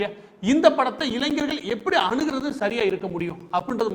இல்லையா இந்த படத்தை இளைஞர்கள் எப்படி அணுகிறது சரியாக இருக்க முடியும் அப்படின்றது